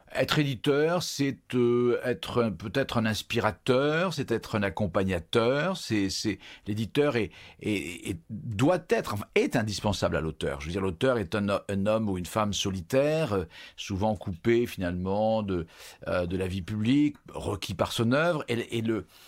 être éditeur, c'est euh, être peut-être un inspirateur, c'est être un accompagnateur. C'est l'éditeur est, doit être est indispensable à l'auteur. Je veux dire, l'auteur est un, homme ou une femme solitaire, souvent coupé finalement de de la vie publique, requis par son œuvre, et le